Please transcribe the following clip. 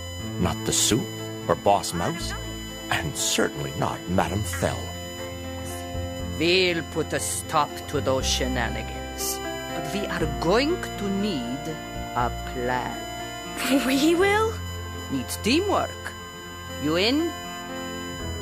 Not the soup or Boss Mouse, and certainly not Madame Fell. We'll put a stop to those shenanigans, but we are going to need a plan. We will? Needs teamwork. You in?